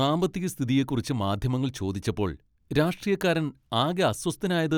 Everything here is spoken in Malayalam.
സാമ്പത്തികസ്ഥിതിയെക്കുറിച്ച് മാധ്യമങ്ങൾ ചോദിച്ചപ്പോൾ രാഷ്ട്രീയക്കാരൻ ആകെ അസ്വസ്ഥനായത്